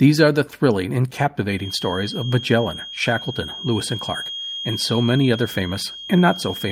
These are the thrilling and captivating stories of Magellan, Shackleton, Lewis and Clark, and so many other famous and not so famous